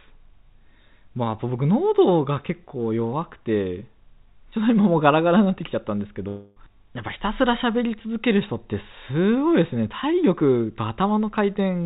まあ僕喉が結構弱くてちょっと今もうガラガラになってきちゃったんですけやっぱひたすら喋り続ける人ってすごいですね体力と頭の回転